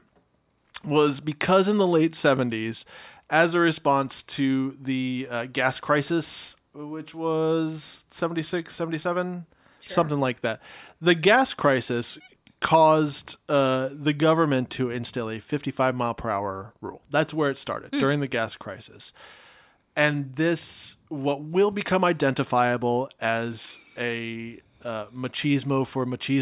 was because in the late 70s, as a response to the uh, gas crisis, which was 76, 77, sure. something like that, the gas crisis caused uh, the government to instill a 55 mile per hour rule. That's where it started mm. during the gas crisis. And this, what will become identifiable as a uh, machismo for machismo's